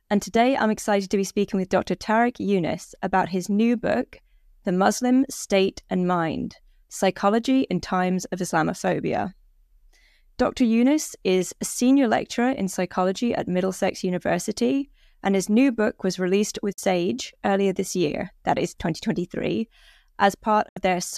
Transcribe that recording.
and today I'm excited to be speaking with Dr. Tarek Younis about his new book, The Muslim State and Mind Psychology in Times of Islamophobia. Dr. Younis is a senior lecturer in psychology at Middlesex University and his new book was released with Sage earlier this year, that is 2023, as part of their